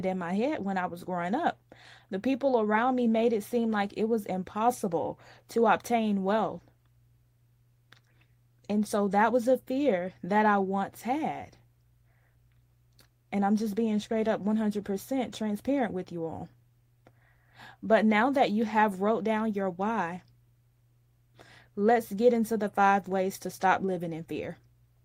in my head when I was growing up. The people around me made it seem like it was impossible to obtain wealth. And so that was a fear that I once had. And I'm just being straight up 100% transparent with you all. But now that you have wrote down your why, let's get into the five ways to stop living in fear.